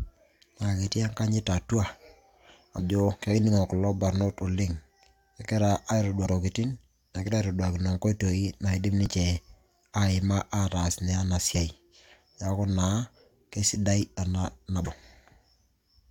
naa keetii enkanyit atua amu naajo kening'o kulo barnot oleng egira aitoduakini intokitin egira aitoduakini inkoitoi naaidim ninche aima aataas ene siai jeeku naa keisidai ena naboisho.